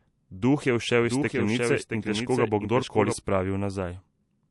Duh je ušel iz steklenice in težko ga bo kdorkoli spravil nazaj.